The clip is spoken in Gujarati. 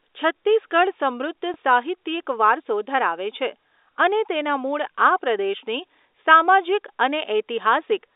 છત્તીસગઢ સમૃદ્ધ સાહિત્યિક વારસો ધરાવે છે અને તેના મૂળ આ પ્રદેશની સામાજિક અને ઐતિહાસિક